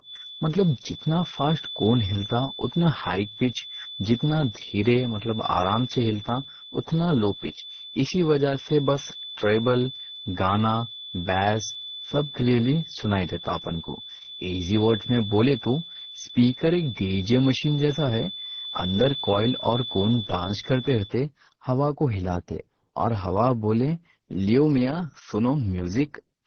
مطلب جتنا فاسٹ کون ہلتا اتنا ہائی پچ، جتنا دھیرے مطلب آرام سے ہلتا اتنا لو پچ۔ اسی وجہ سے باس، ٹریبل، گانا، بیس سب کلئیرلی سنائی دیتا آپ کوں۔ ایزی ورڈ میں بولے تو سپیکر ایک ڈی جے مشین جیسا ہے، اندر کوائل اور کون ڈانس کرتے رہتے، ہوا کو ہلاتے۔ ہوا بولے لیو میاں سنو میوزک